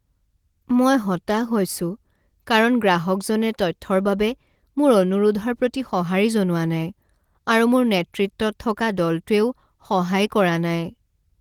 মই হতাশ হৈছোঁ কাৰণ গ্ৰাহকজনে তথ্যৰ বাবে মোৰ অনুৰোধৰ প্ৰতি সঁহাৰি জনোৱা নাই আৰু মোৰ নেতৃত্বত থকা দলটোৱেও সহায় কৰা নাই।